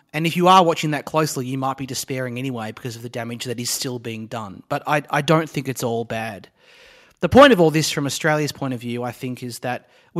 And if you are watching that closely, you might be despairing anyway because of the damage that is still being done. But I, I don't think it's all bad. The point of all this, from Australia's point of view, I think, is that